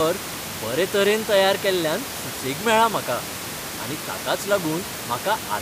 बरेतरेन तयार केल्ल्यान सुसेग मेळ्ळा म्हाका, आनी ताकाच लागून म्हाका